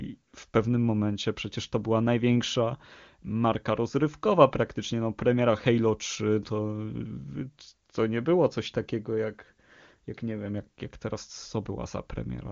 w pewnym momencie przecież to była największa marka rozrywkowa praktycznie, no premiera Halo 3 to to nie było coś takiego jak, jak nie wiem, jak, jak teraz co była za premiera,